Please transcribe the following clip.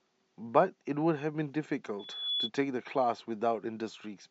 but IT would have been difficult to take the class without industry